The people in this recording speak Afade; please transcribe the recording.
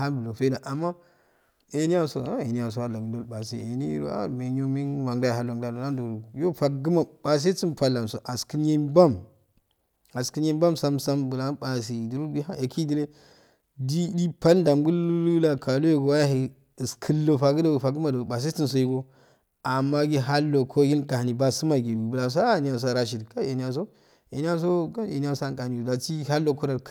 ilhakudo faidda amma eniyaso ahh eniyago halloginddo ilpase eni ahha menyomen mangoyi hallogun nandu nandu iyo fakguma upasasun paidaso askul nyo yo nbamin askul nayeyo mbban tsam tsam bulan base ndi hayi ekki gibvedi ji paida ndakaluwe leya elstullfaguma nto pasesun sowa amma gi hall okogi ani bass megu kayi eniyugo rashidu kayi eniyaso eniyyaso ahuu ngani dasi hollongoda